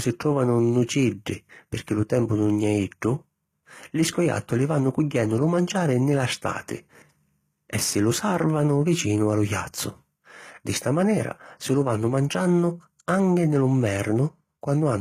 si tròvanu nuciddi pirchì lu tempu nun è iddu, li scojàttuli vannu cugghiennu lu manciari nni la stati e si lu sàrvanu vicinu a lu jazzu. Di sta manera si lu vannu manciannu anchi nni lu nvernu quannu